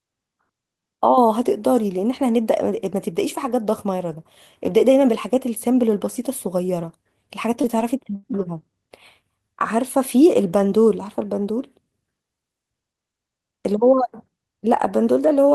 اه هتقدري لان احنا هنبدا ما تبدايش في حاجات ضخمه يا رنا ابداي دايما بالحاجات السامبل البسيطه الصغيره الحاجات اللي تعرفي تنميها عارفه في البندول عارفه البندول اللي هو لا البندول ده اللي هو